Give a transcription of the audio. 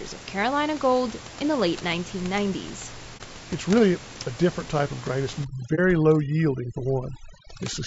of Carolina Gold in the late 1990s. It's really a different type of grain. It's very low yielding, for one is